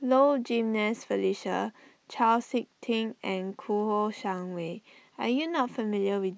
Low Jimenez Felicia Chau Sik Ting and Kouo Shang Wei are you not familiar with